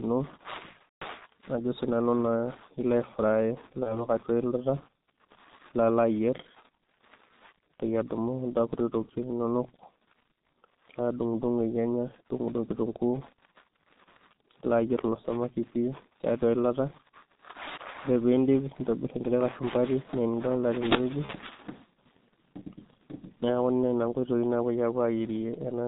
lino ajo sinanu naa nilo ai fry nilo atua eyilat nilo alo ayier nintoki adumu kunda kuti tokitin inono, nilo adungudung ilnyanya nidungdung kitunguu, nilo ayier ilo samaki pii tiatua eyilata, ore piidip nintobir enkiti kachumbari eneenidolita tende woji, neeku nena inkoitoi naapoi ayierie ena